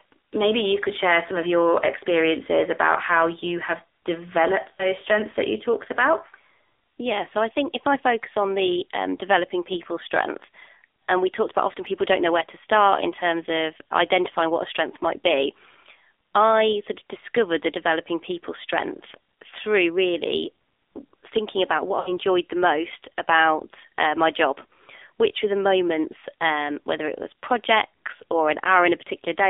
maybe you could share some of your experiences about how you have developed those strengths that you talked about. Yeah, so I think if I focus on the um, developing people strength, and we talked about often people don't know where to start in terms of identifying what a strength might be. I sort of discovered the developing people strength through really thinking about what enjoyed the most about uh, my job, which were the moments, um, whether it was projects or an hour in a particular day